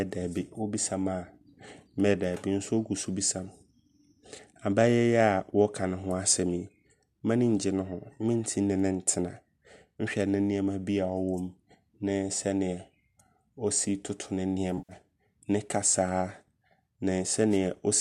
daabi. Wo bisa me a mɛ daabi nso wogu so bisam. Abaayaa yi a wɔɔka ne ho asɛm yi, m'ani ngye ne ho. Mentim ne no ntena. Nhwɛ ne nneɛma bi a ɔwom nee sɛneɛ ɔsi toto ne nneɛma. Ne kasaa ne sɛneɛ osi